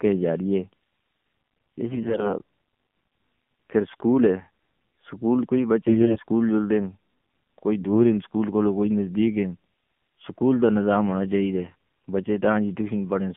کے جاری ہے۔ اسی طرح پھر سکول ہے، سکول کوئی بچے جو سکول جودے ہیں، کوئی دور ہیں، سکول کو لوگ کوئی نزدیک ہیں، سکول دا نظام ہونا چاہیے تھے، بچے داں جی ٹوشن پڑھیں،